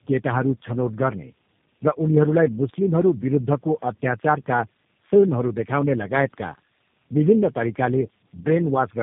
केटाहरू छनोट गर्ने र उनीहरूलाई मुस्लिमहरू विरुद्धको अत्याचारका फिल्महरू देखाउने लगायतका विभिन्न तरिकाले ब्रेनवास